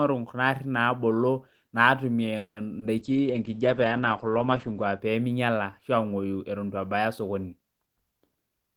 ngarin nabolo peminyala ashu angoyu itubebaya osokoni